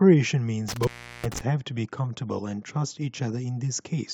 cooperation means have to be comfortable and trust each other in this case